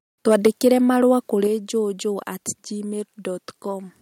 Twandĩkĩre marũa kũrĩ joejoe at gmail dot com